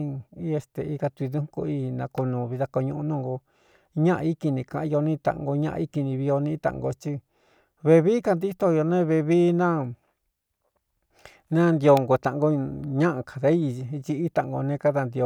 i é stē ika tui dún ko i na kunuu vi da ko ñuꞌu núu nko ñaꞌa íkini kāꞌan io ní taꞌan ngo ñaꞌa íkini vii o niꞌí taꞌan g o xtɨ́ vēvií kantíto iō ne vevií na né ntio nko taꞌan nko ñáꞌa kadá i ñīꞌí taꞌan go ne káda ntio